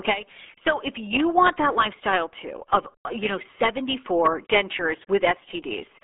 Okay, so if you want that lifestyle too, of you know 74 dentures with STDs,